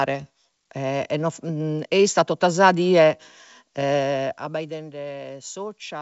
e e no e istat tota sa die abbaidende social,